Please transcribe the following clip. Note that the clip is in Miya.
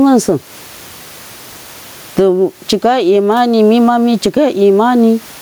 ghinsi du chika imani mima mi chika imani